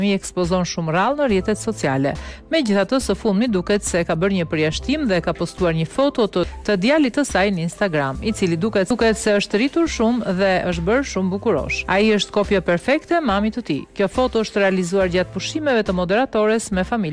ekspozon shumë rrallë në rrjetet sociale. Megjithatë, së fundmi duket se ka bërë një përjashtim dhe ka postuar një foto të, të djalit të saj në Instagram, i cili duket duket se është rritur shumë dhe është bërë shumë bukurosh. Ai është kopja perfekte mamit të tij. Kjo foto është realizuar gjatë pushimeve të moderatores me familjen